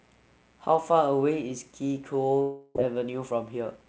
how far away is Kee Choe Avenue from here